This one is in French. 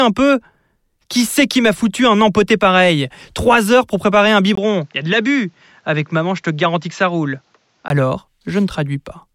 un peu Qui c'est qui m'a foutu un empoté pareil Trois heures pour préparer un biberon, il y a de l'abus Avec maman, je te garantis que ça roule. Alors, je ne traduis pas.